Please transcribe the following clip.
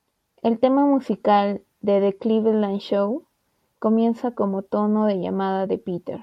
El tema musical de The Cleveland Show comienza como tono de llamada de Peter.